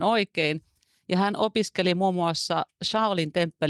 oikein – ja hän opiskeli muun muassa Shaolin temppelissä